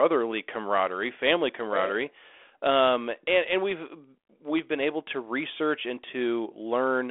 brotherly camaraderie family camaraderie right. um, and and we've we've been able to research and to learn